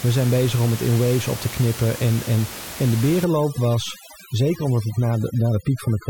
we zijn bezig om het in waves op te knippen. En, en, en de berenloop was, zeker omdat het na de, na de piek van de